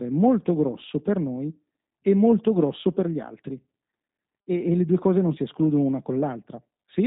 molto grosso per noi e molto grosso per gli altri. E, e le due cose non si escludono una con l'altra. Se io